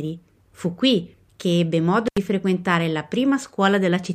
Fu qui che ebbe modo di frequentare la prima scuola della